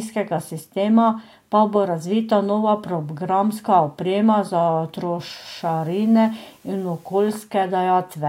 sistema pa bo razvita nova programska oprema za trošarine in okoljske dajatve.